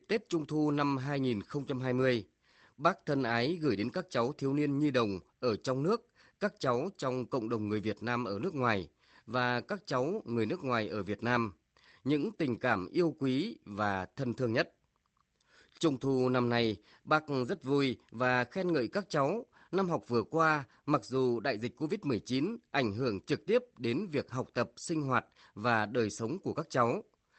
Tết Trung thu năm 2020, bác thân ái gửi đến các cháu thiếu niên nhi đồng ở trong nước, các cháu trong cộng đồng người Việt Nam ở nước ngoài và các cháu người nước ngoài ở Việt Nam những tình cảm yêu quý và thân thương nhất. Trung thu năm nay, bác rất vui và khen ngợi các cháu. Năm học vừa qua, mặc dù đại dịch COVID-19 ảnh hưởng trực tiếp đến việc học tập, sinh hoạt và đời sống của các cháu,